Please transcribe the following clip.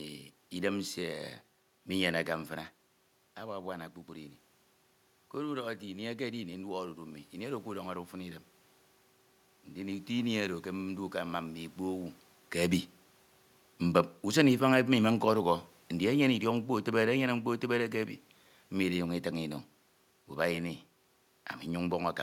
idem nsie menyeneke mfina, abuabuana kpukọn ine. Koro udọhọ ete ini eke edi ini nduok odudu mmi, mi oro ke udọñọ ọduk fin idem. Ndin uto ini oro ke ndu ke ma mme ikpo owu ke ebi mbip, usen ukañ emi me nkodukhọ enyene mkpo etibede ke ebi, mmo idinyem itun ino mñ, ubak ini ami nnyene mboñ akam